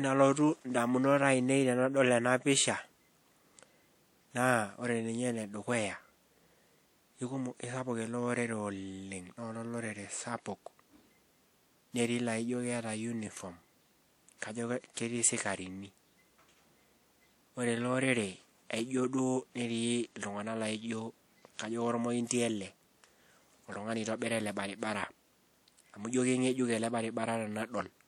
nalotu damunot ainei tenadol ena pisha, naa ore ninye, ene dukuya isapuk ele orere oleng. loolo ilorere sapuk, kajo ketii isikarini, ore ele orere aijo duo netii iltunganak laijo, kajo kormointi ele, oltungani oitobira ele Barbara. amu kajo kingejuk ele baribabara tenadol,